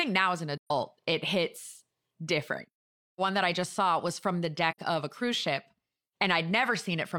think now as an adult, it hits different. One that I just saw was from the deck of a cruise ship, and I'd never seen it from